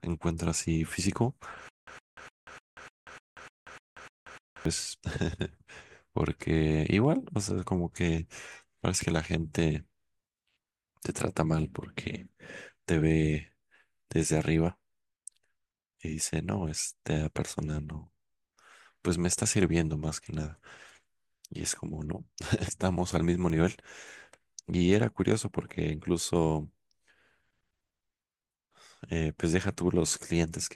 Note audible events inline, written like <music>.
encuentro así físico, veces. <laughs> Porque igual, o sea, como que parece que la gente te trata mal porque te ve desde arriba y dice, no, esta persona no, pues me está sirviendo más que nada. Y es como, no, <laughs> estamos al mismo nivel. Y era curioso porque incluso, eh, pues deja tú los clientes que